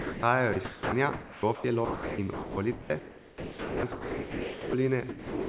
Prihajajo iz Kranja, Škofje Loke in okolice, iz Poljanske in Selške doline,